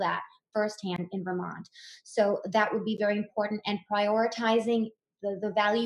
that firsthand in Vermont. So that would be very important and prioritizing the, the value